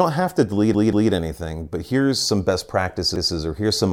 don't have to delete anything, but here's some best practices or here's some